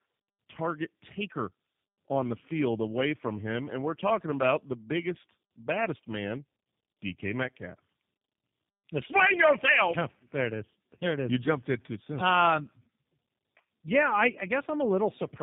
target taker on the field away from him, and we're talking about the biggest, baddest man DK Metcalf. Explain yourself. there it is. There it is. You jumped it too soon. Um, yeah, I, I guess I'm a little